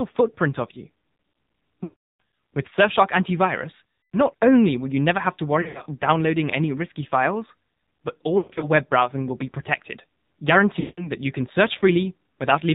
footprint of you. with Surfshark Antivirus, not only will you never have to worry about downloading any risky files, but all of your web browsing will be protected, guaranteeing that you can search freely without